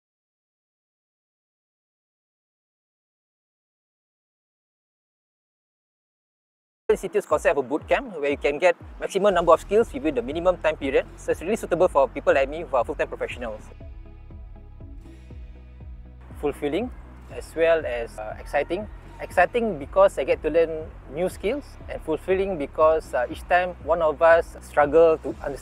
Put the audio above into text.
Institute's concept of a bootcamp where you can get maximum number of skills within the minimum time period. So it's really suitable for people like me who are full-time professionals. Fulfilling as well as uh, exciting exciting because I get to learn new skills and fulfilling because uh, each time one of us struggle to understand